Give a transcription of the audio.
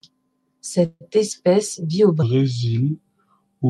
Cette espèce vit au Brésil, au